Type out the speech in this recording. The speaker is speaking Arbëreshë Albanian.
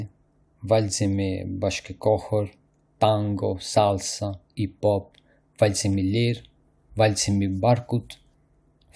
vallëzimi, si baleti, vallëzimi bashkëkohor, tango, salsa, hip hop, vallëzim i lirë, vallëzim i barkut, vallëzim